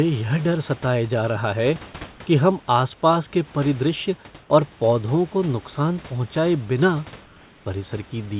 यह डर सताए जा रहा है कि हम आसपास के परिदृश्य और पौधों को नुकसान पहुंचाए बिना परिसर की